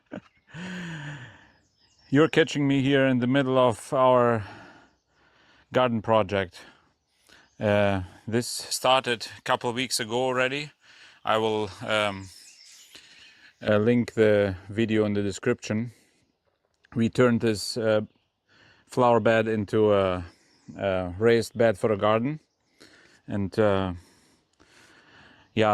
You're catching me here in the middle of our garden project. Uh, this started a couple of weeks ago already. I will um, uh, link the video in the description. We turned this uh, flower bed into a, a, raised bed for a garden and uh, yeah,